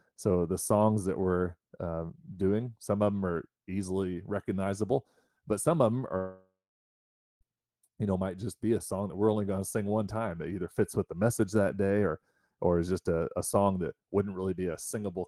So the songs that we're uh, doing, some of them are easily recognizable, but some of them are you know, might just be a song that we're only going to sing one time. It either fits with the message that day or or is just a, a song that wouldn't really be a singable